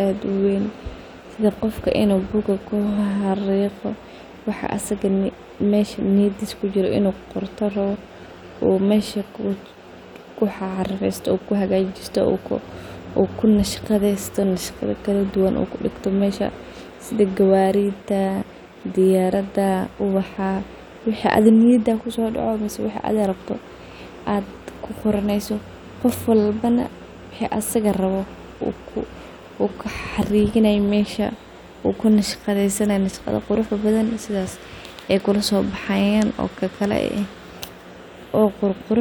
aad uween sidhi qofka inuu book kuxaxariqo waxa asiga mesha niyiidis kujiro inuu qorto rawo oo mesha kuxaxaristo oo kuhagasito oo kunashgadhesto nashaqaada kaladuwan oo kudigto mesha sidha gawaridha, diyarada, uwaxa waxa adhin niyada kusodoco ama waxa adhi rabto aad kuqoronayso qoof walba na waxa isaga rawo oo uxariqanayo mesha oo ku nashagadhesanayo nashagada quruxdo badhan sidhaas ay kulusobaxayan oo